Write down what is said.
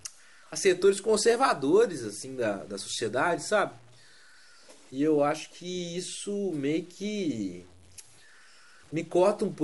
a setores conservadores assim da, da sociedade, sabe? E eu acho que isso meio que me corta um